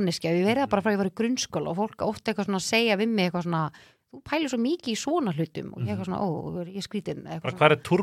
manniski við verðum bara frá að ég var í grunnskóla og fólk ofta eitthvað svona að segja við mig eitthvað svona þú pælir svo mikið í svona hlutum og ég mhm. eitthvað svona, ó, ég skrítin Hvað er